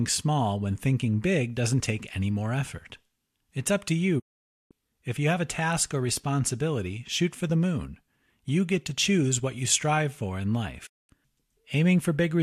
small when thinking big doesn't take any more effort. It's up to you, If you have a task or responsibility, shoot for the moon. You get to choose what you strive for in life. Aiming for big